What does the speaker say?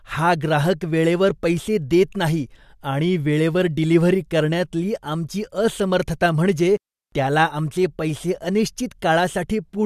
हा ग्राहक वेळेवर पैसे देत नाही आणि वेळेवर डिलिव्हरी करण्यातली आमची असमर्थता म्हणजे त्याला आमचे पैसे अनिश्चित काळासाठी